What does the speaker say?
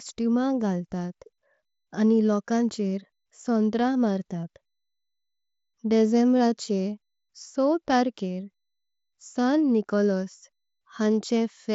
कोसतूमां। घालतात आनी लोकांचेर सॉंत्र मारतात। डिसेंबराचे सव तारखे सांत निकोलास। हांचे